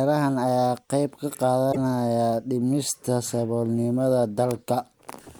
Beerahan ayaa ka qayb qaadanaya dhimista saboolnimada dalka.